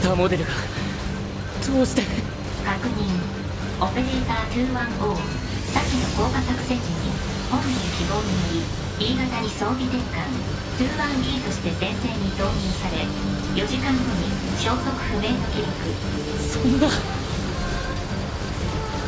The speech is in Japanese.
ターモデルがどうして確認オペレーター210先の降下作戦時に本人希望により B 型に装備転換 21B として先生に投入され4時間後に消息不明の記録そんな